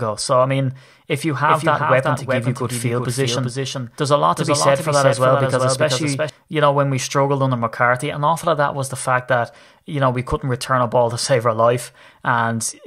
ago. So I mean, if you have that weapon to give you good field position, there's a lot to be said for that as well because especially you know when we struggled under McCarthy and awful of that was the fact that you know we couldn't return a ball to save our life and